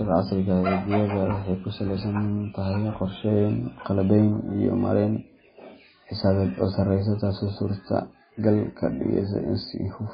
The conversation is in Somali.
casriga ah ee digaaga waxay ku saleysan tahay qorsheyn, qalabeyn iyo maarayn xisaabeed oo sareysa, taasoo suurtagal ka dhigaysa in si